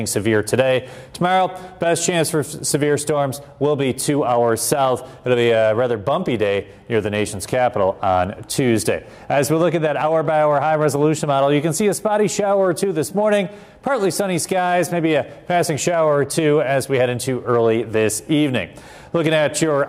severe today. Tomorrow, best chance for severe storms will be two hours south. It'll be a rather bumpy day near the nation's capital on Tuesday. As we look at that hour by hour high resolution model, you can see a spotty shower or two this morning. Partly sunny skies, maybe a passing shower or two as we head into early this evening. Looking at your